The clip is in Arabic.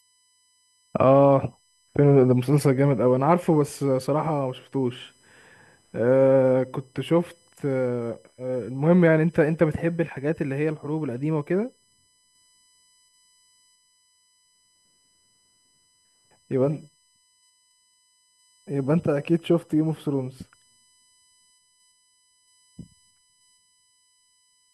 اه فيلم ده مسلسل جامد اوي انا عارفه بس صراحة ما شفتوش آه كنت شفت آه آه المهم يعني انت انت بتحب الحاجات اللي هي الحروب القديمة وكده يبقى انت يبقى انت اكيد شفت جيم اوف ثرونز